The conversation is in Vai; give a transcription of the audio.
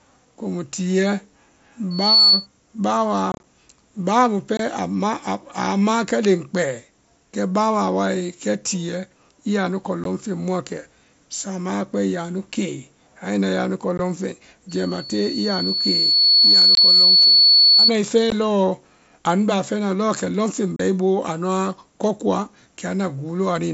komu tiyɛɛ, báa, báawaa, báa mu pɛɛ aa ma ma aa maãkɛ leŋ kpɛɛ, kɛ báawaa wae kɛ tiyɛɛ i yaa anu kɔ lɔŋ feŋ muã kɛ sáama a kpɛe i yaa nu kee anuĩ na i yaa nu kɔ lɔŋ feŋ, jɛima tee i yaa anu kɔ lɔn feŋ, anda i fɛe lɔɔ anu bɛ a fɛɛna lɔɔ kɛ lɔŋ feŋ bɛ i boo anuã kɔ koa kɛ anda guu lɔɔ anuĩ